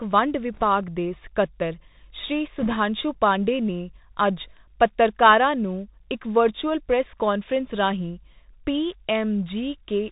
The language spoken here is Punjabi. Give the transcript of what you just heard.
ਵੰਡ ਵਿਭਾਗ ਦੇ ਸਕੱਤਰ ਸ਼੍ਰੀ ਸੁਧਾਂਸ਼ੂ ਪਾਂਡੇ ਨੇ ਅੱਜ ਪੱਤਰਕਾਰਾਂ ਨੂੰ ਇੱਕ ਵਰਚੁਅਲ ਪ੍ਰੈਸ ਕਾਨਫਰੰਸ ਰਾਹੀਂ ਪੀਐਮਜੀਕੇਏਵਾਈ